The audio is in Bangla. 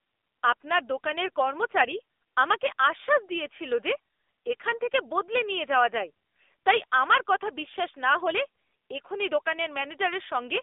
আপনার দোকানের কর্মচারী আমাকে আশ্বাস দিয়েছিল যে এখান থেকে বদলে নিয়ে যাওয়া যায়, তাই আমার কথা বিশ্ৱাস না হলে এক্ষুণি দোকানের ম্যানেজারের সঙ্গে